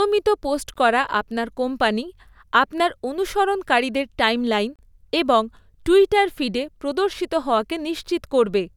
নিয়মিত পোস্ট করা আপনার কোম্পানি আপনার অনুসরণকারীদের টাইমলাইন এবং টুইটার ফিডে প্রদর্শিত হওয়াকে নিশ্চিত করবে।